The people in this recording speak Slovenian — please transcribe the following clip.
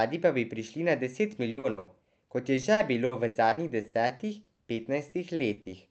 radi pa bi prišli na deset milijonov, kot je že bilo v zadnjih desetih, petnajstih letih.